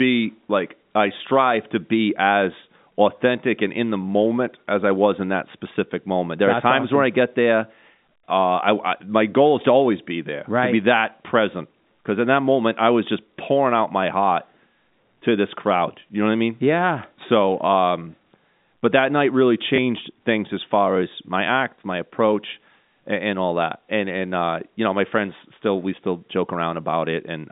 be like I strive to be as authentic and in the moment as I was in that specific moment. There That's are times awesome. when I get there. Uh, I, I, my goal is to always be there, right. to be that present, because in that moment I was just pouring out my heart to this crowd. You know what I mean? Yeah. So, um, but that night really changed things as far as my act, my approach, and, and all that. And and uh, you know, my friends still we still joke around about it, and